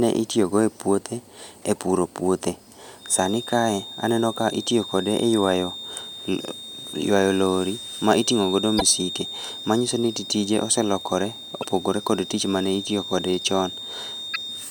ne itiyo go e puothe, e puro puothe. Sani kae, aneno ka itiyo kode e ywayo ywayo lori ma iting'o godo misike. Manyiso ni ti tije oselokore, opogore kod tich mane itiyo kode chon